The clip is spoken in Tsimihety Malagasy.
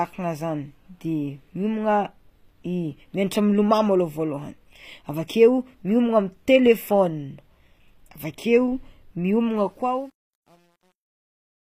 lakagna zany, miomagna i miagnatra milomano malôha voalohany avakeo miomagna azmy telefôna avakeo miomagna koa o amin'ny